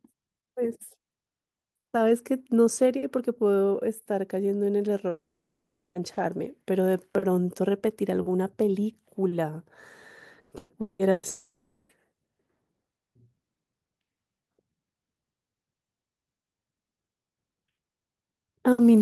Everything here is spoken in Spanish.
pues sabes que no serie porque puedo estar cayendo en el error engancharme, pero de pronto repetir alguna película que pudiera A mí